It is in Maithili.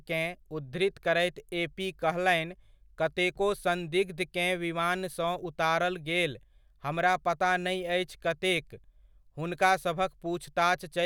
उद्धृत करैत एपी कहलनि कतेको संदिग्धकेँ विमानसँ उतारल गेल हमरा पता नहि अछि कतेक, हुनका सभक पूछताछ